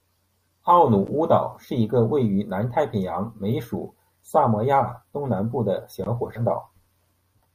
奥努乌岛是一个位于南太平洋美属萨摩亚东南部的小火山岛。